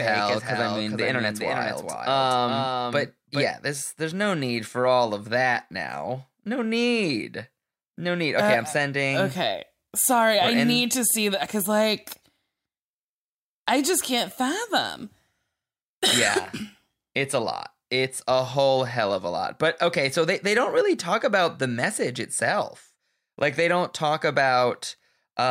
fake as hell, because I mean the internet's wild. Um, but yeah, there's there's no need for all of that now. No need. No need. Okay, uh, I'm sending. Okay. Sorry, I any- need to see that because, like, I just can't fathom. yeah, it's a lot. It's a whole hell of a lot. But okay, so they, they don't really talk about the message itself. Like, they don't talk about,